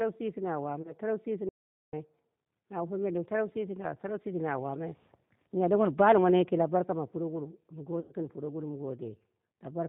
shishi na wamai tarou shishi wamai na wupe tarou shishi na wamai. miya ɗɨm wun balɨmono yiki la barka ma puroguruwu, mɨ gode gɨn puroguruwu mɨ gode la barka